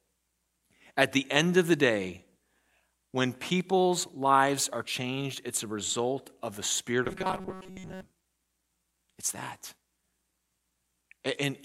at the end of the day, when people's lives are changed, it's a result of the Spirit of God working in them. It's that. And,